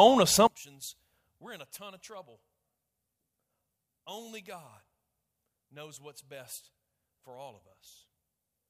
own assumptions, we're in a ton of trouble. Only God knows what's best for all of us.